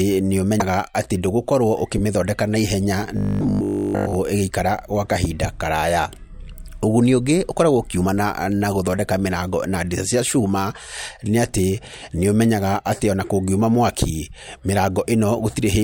nĩ ũmenyaga atĩ ndũgũkorwo ũkĩmĩthondeka naihenya, nĩ amu nĩ ĩkoragwo ĩgĩikara gwa kahinda karaya. Ũguni ũngĩ ũkoragwo ũkiumana na gũthondeka mĩrango na ndirica cia cuma nĩ atĩ nĩ ũmenyaga atĩ ona kũngiuma mwaki, mĩrango ĩno gũtirĩ